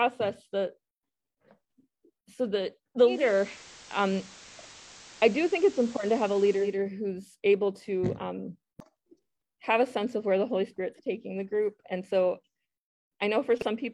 process, the, so the the leader, um, I do think it's important to have a leader who's able to um, have a sense of where the Holy Spirit's taking the group. And so I know for some people